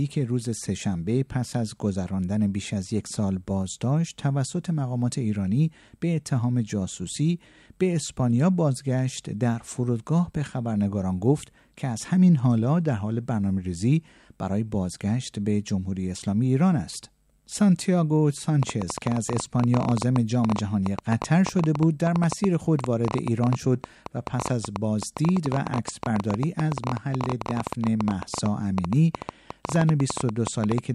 که روز سهشنبه پس از گذراندن بیش از یک سال بازداشت توسط مقامات ایرانی به اتهام جاسوسی به اسپانیا بازگشت در فرودگاه به خبرنگاران گفت که از همین حالا در حال برنامه ریزی برای بازگشت به جمهوری اسلامی ایران است. سانتیاگو سانچز که از اسپانیا آزم جام جهانی قطر شده بود در مسیر خود وارد ایران شد و پس از بازدید و عکس برداری از محل دفن محسا امینی زن 22 ساله‌ای که